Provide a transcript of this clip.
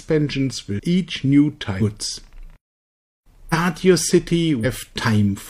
expansions each new type goods. Start your city have time for